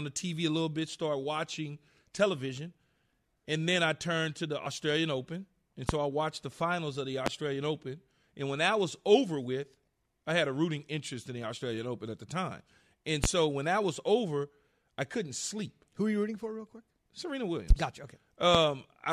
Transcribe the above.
the TV a little bit, started watching television, and then I turned to the Australian Open, and so I watched the finals of the Australian Open. And when that was over with, I had a rooting interest in the Australian Open at the time, and so when that was over, I couldn't sleep. Who are you rooting for, real quick? Serena Williams. Gotcha. Okay. Um, I